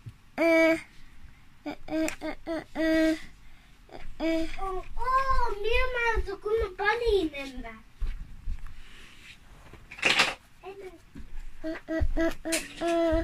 Mira, sokumu bunny